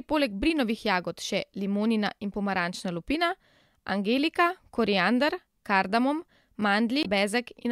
poleg brinovih jagod še limonina in pomarančna lupina, angelika, koriander, kardamom, mandlji, bezeg